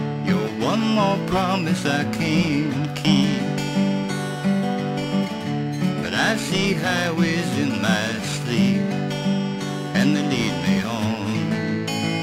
You're one more promise I can't keep. I see highways in my sleep, and they lead me on.